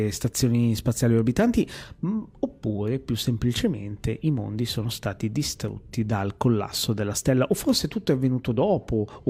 stazioni spaziali orbitanti, mm, oppure più semplicemente i mondi sono stati distrutti dal collasso della stella, o forse tutto è avvenuto dopo o